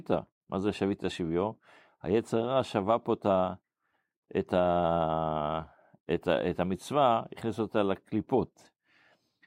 מה זה שבית שביו? היצר הרע שווה פה את, ה, את, ה, את, ה, את המצווה, הכניס אותה לקליפות,